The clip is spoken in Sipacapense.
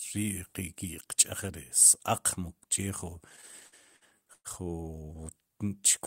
qi ki'qch'aj ri s-aaq mu che ju jutchkun